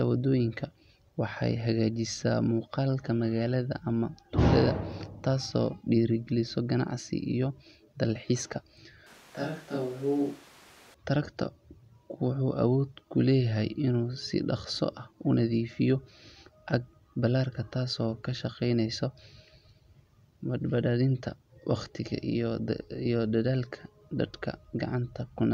waddooyinka waxay hagaajisaa muuqaalka magaalada ama tuulada taasoo dhiirrigelisa ganacsiga iyo dalxiiska. Traktor-ku wuxuu awood u leeyahay inuu si dhakhso ah u nadiifiyo aag ballaaran taasoo ka shaqeyneysa badbaadinta wakhtiga iyo dadaalka dadka gacanta ku